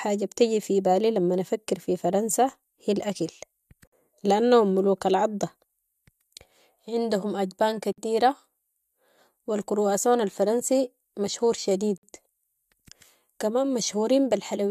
حاجة بتيجي في بالي لمن افكر في فرنسا هي الاكل لأنهم ملوك العضة عندهم اجبان كتيرة والكرواسون الفرنسي مشهور وكمان مشهوريين بالحلويات